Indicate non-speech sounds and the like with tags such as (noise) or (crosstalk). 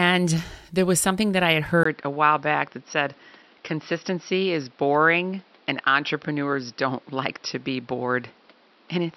and there was something that I had heard a while back that said consistency is boring and entrepreneurs don't (laughs) like to be bored. And it's